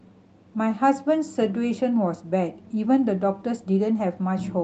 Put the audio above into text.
my husband situation was bad even the doctors didn't have much hope